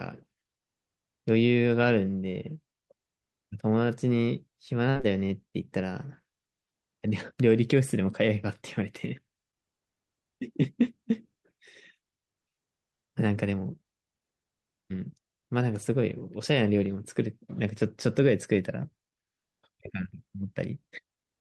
か余裕があるんで、友達に暇なんだよねって言ったら、料 料理教室でも通えばって言われて なんかでも、うん。まあなんかすごいおしゃれな料理も作れ、なんかちょ、ちょっとぐらい作れたら、思ったり。